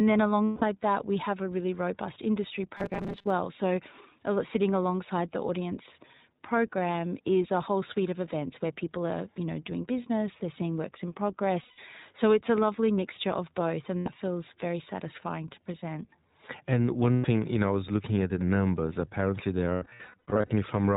then alongside that, we have a really robust industry program as well. So, sitting alongside the audience program is a whole suite of events where people are, you know, doing business, they're seeing works in progress. So it's a lovely mixture of both, and that feels very satisfying to present. And one thing, you know, I was looking at the numbers. Apparently, there are, correct me if I'm